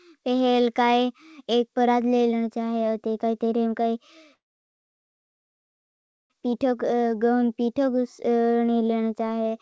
पहेल काय एक परात ले लेना चाह। और तेकाय तेरेम काय पीठो गह पीठो कुस- न्ही लेना चाहे।